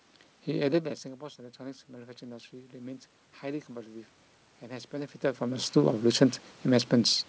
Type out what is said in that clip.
he added that Singapore's electronics manufacturing industry remained highly and has benefited from a slew of recent investments